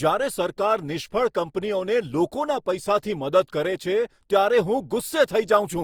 જ્યારે સરકાર નિષ્ફળ કંપનીઓને લોકોના પૈસાથી મદદ કરે છે, ત્યારે હું ગુસ્સે થઈ જાઉં છું.